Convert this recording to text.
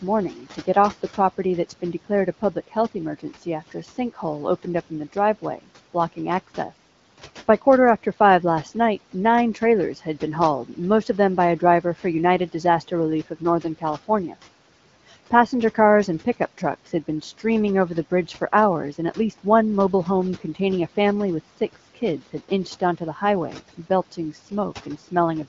morning to get off the property that's been declared a public health emergency after a sinkhole opened up in the driveway, blocking access. By quarter after five last night, nine trailers had been hauled, most of them by a driver for United Disaster Relief of Northern California. Passenger cars and pickup trucks had been streaming over the bridge for hours, and at least one mobile home containing a family with six kids had inched onto the highway, belching smoke and smelling of